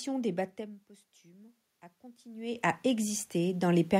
des baptêmes posthumes a continué à exister dans les